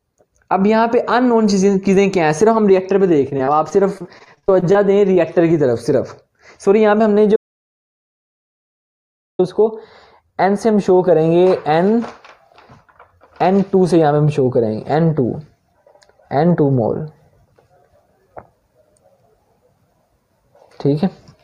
अब यहाँ पे अननोन चीज़ें चीज़ें क्या हैं सिर्फ हम रिएक्टर पे देख रहे हैं अब आप सिर्फ तोज्जा दें रिएक्टर की तरफ सिर्फ सॉरी यहाँ पे हमने जो उसको एन से हम शो करेंगे एन एन टू से यहाँ पे हम शो करेंगे N two N two mole ठीक है